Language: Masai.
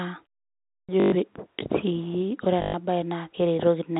kajo pe sii ore baye naa keretoki